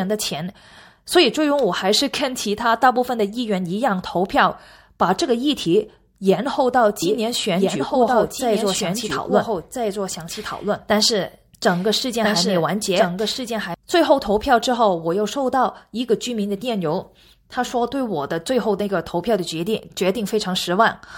人的钱，所以最终我还是跟其他大部分的议员一样投票，把这个议题。延后到今年选举过后再做详细讨论。但是整个事件还没有完结。最后投票之后，我又受到一个居民的电邮，他说对我的最后那个投票的决定决定非常失望，